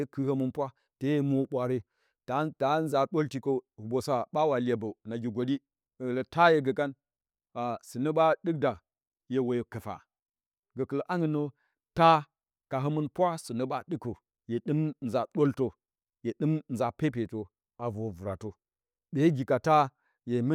kɨt həmɨnpwa, te mwo ɓwaare, ta tanza ɗwolti kaw, hubosa ɓa wa iyebo, nagi gwoɗɨ, gəkɨlə taa hye gə kan sɨnə ɓa ɗɨk da, hye woyo kɨfa, gəkɨlə hangɨn nə tan ka həmɨnpwa, sɨnə ɓa ɗɨkə, hye ɗɨm nza ɗwoltə hye ɗɨm nza pepetə a vor vɨ-ratə bee gi ka taa, hye mɨ